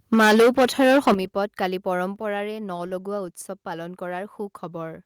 মালৌপথাৰৰ সমীপত কালি পৰম্পৰাৰে ন লগোৱা উৎসৱ পালন কৰাৰ সুখবৰ